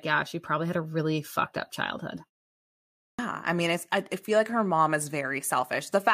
yeah she probably had a really fucked up childhood yeah i mean it's, I, I feel like her mom is very selfish the